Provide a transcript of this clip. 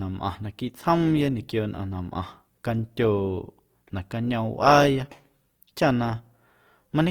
na mꞌaⁿ naquiiꞌ tsjoomya, ñequio nnꞌaⁿ na mꞌaⁿ candyooꞌ nacañoomꞌ wꞌaaya chaꞌ na